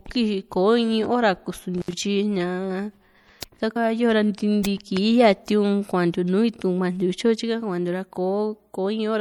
kò´o in hora kusuntiu tyi ñaa taka yo´ra ntiki yaa tiu´n kuantiu nùù itu tyo tyika kuantiura ko ko in hora